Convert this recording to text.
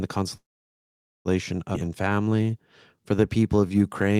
the consolation of and family. For the people of Ukraine,